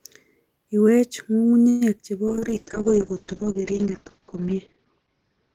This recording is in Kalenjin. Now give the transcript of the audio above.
Iwech nyung'unyek chebo orit agoi kotubok keringet komye